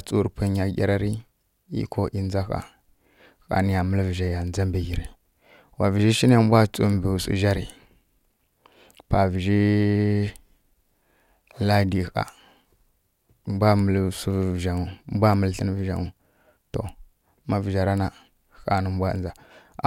tsu rǝ pwe nya gyara ri e ko indza ɦaa, ɦaa niya mǝlǝ vǝzjeya ndza mbǝ ghi ri wa vǝzji shi ne mbwa tsu mbǝ suzja ri pa vǝzji laadi ɦaa mbwa mǝlǝ tlǝnǝ vǝzjanyu to ma vǝ zjarana ɦaa nǝ mbwa ndza